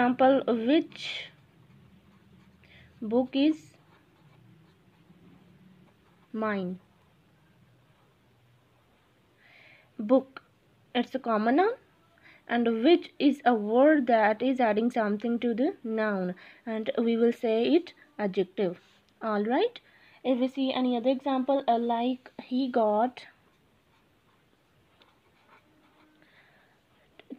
example which book is mine book it's a common noun and which is a word that is adding something to the noun and we will say it adjective all right if we see any other example uh, like he got